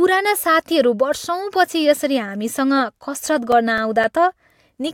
पुराना साथीहरू वर्षौँपछि यसरी हामीसँग कसरत गर्न आउँदा त